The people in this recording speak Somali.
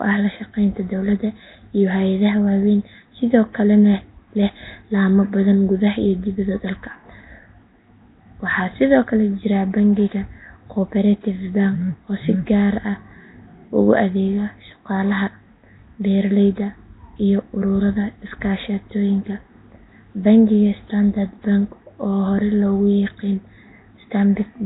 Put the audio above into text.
ah la shaqeynta dowladda iyo hay’adaha waaweyn sidoo kalena leh laamo badan gudaha iyo dibadda dalka. Waxaa sidoo kale jira bangiga cooperative bank oo si gaar ah ugu adeega shaqaalaha, beeraleyda iyo ururada iskaashatooyinka. Bangiga standard bank oo hore loogu yiqiin stanbic